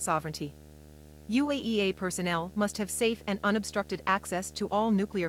sovereignty. UAEA personnel must have safe and unobstructed access to all nuclear